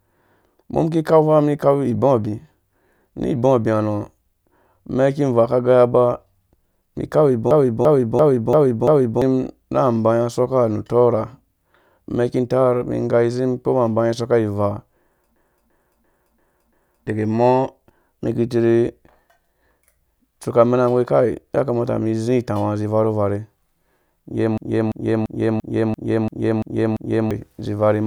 Umum iki kau faa umu ikau ibu abi nibu abia nɔ amɛki uvaa aka gaya ba umum ikau ibu izim na abai usɔkka nu utɔrha amɛk aki untar igai izim abai isɔkka ivaa daga mɔ miki tirhi itsuka imena mum ukai yakamata umum izi itawa izi ivarhu varhe go mum akpai izi varhi